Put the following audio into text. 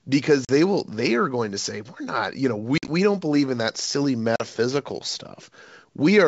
because they will they are going to say we're not you know we we don't believe in that silly metaphysical stuff we